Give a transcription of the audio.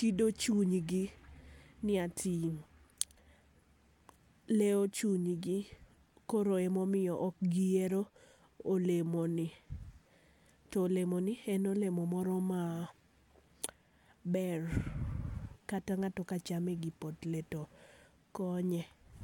chido chuny gi ni ati lewo chuny gi kor ema omiyo ok gi hero olemo ni. To olemo ni en olemo moro ma ber kata ng'ato ka chame gi potle ne to konye.